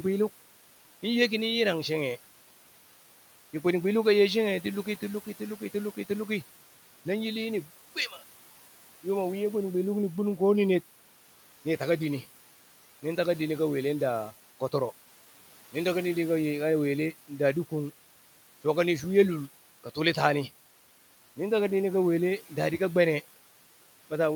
kpitinkpiluk nin ye kinin yirang shenghe, ye kpitinkpiluk ka ye shenghe ti luki ti luki ti luki ti luki ti luki ti luki nan yilli yini gbima! yomo wi ye kpitinkpiluk ni gbunung ko ni net ni taka dini, nin taka dini ka welen da kotoro nin taka dini ka ye ka welen da ɗi kung shoka ni shu ye lul ka tuli tani nin taka dini ka welen da ɗi ka gbene bata